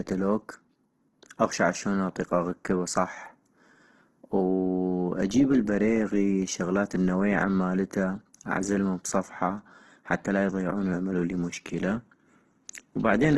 الكتلوك، اغشع اشون اطيق اغكبا صح - واجيب البريغي، الشغلات النويعم مالتا، اعزلم بصفحة حتى لا يضيعون، ويعملولي مشكلة - وبعدين